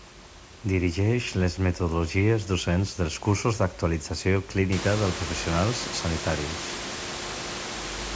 Dirigeix les metodologies docents dels cursos d'actualització clínica dels professionals sanitaris.